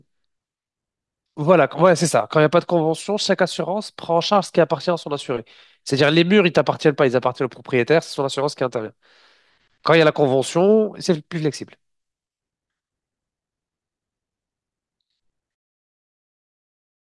voilà, quand- ouais, c'est ça, quand il n'y a pas de convention, chaque assurance prend en charge ce qui appartient à son assuré. C'est-à-dire les murs, ils t'appartiennent pas, ils appartiennent au propriétaire, c'est son assurance qui intervient. Quand il y a la convention, c'est plus flexible.